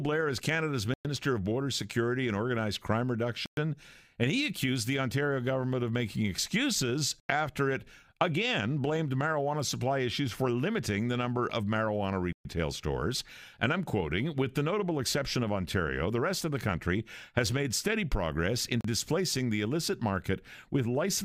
Blair is Canada's Minister of Border Security and Organized Crime Reduction, and he accused the Ontario government of making excuses after it again blamed marijuana supply issues for limiting the number of marijuana retail stores. And I'm quoting With the notable exception of Ontario, the rest of the country has made steady progress in displacing the illicit market with licensed